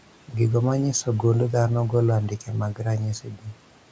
Gigo manyiso gund dhano golo andike mag ranyisi gi